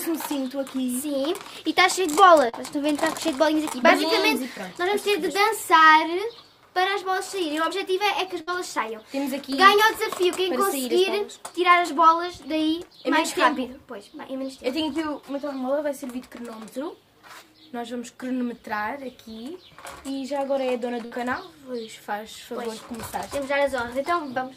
um cinto aqui. Sim. E está cheio de bolas. Vocês estão vendo que está cheio de bolinhas aqui. Basicamente, nós vamos ter de dançar para as bolas saírem. O objetivo é, é que as bolas saiam. Temos aqui Ganha o desafio quem conseguir as tirar as bolas daí é mais rápido. Tempo. Pois, é menos tempo. Eu tenho aqui o meu telemóvel, vai servir de cronómetro. Nós vamos cronometrar aqui. E já agora é a dona do canal, pois faz favor pois. de começar. Temos já as horas. então vamos